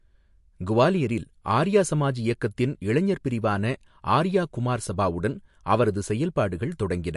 குவாலியரில் ஆர்யா சமாஜ் இயக்கத்தின் இளைஞர் பிரிவான ஆர்யா குமார் சபாவுடன் அவரது செயல்பாடுகள் தொடங்கின.